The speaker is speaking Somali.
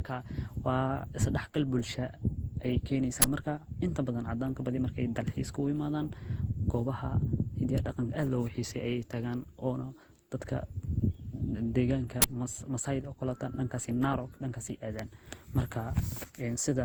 is dex gal bulsha ayeey keneysa, oona dadka masaayda aayeey adaan, sida